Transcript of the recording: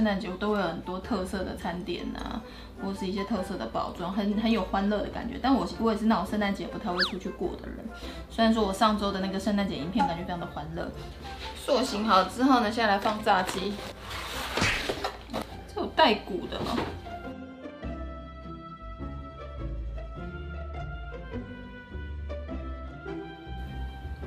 诞节我都会有很多特色的餐点啊，或是一些特色的包装，很很有欢乐的感觉。但我我也是那种圣诞节不太会出去过的人。虽然说我上周的那个圣诞节影片感觉非常的欢乐，塑形好之后呢，现在来放炸鸡，这有带骨的哦。